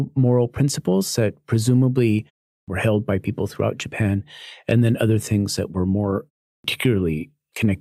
moral principles that presumably were held by people throughout Japan and then other things that were more particularly connected